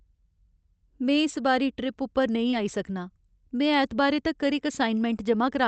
में इस बारी ट्रिप उप्पर नेईं आई सकनां। में ऐतबारै तक्कर इक असाइनमैंट जमा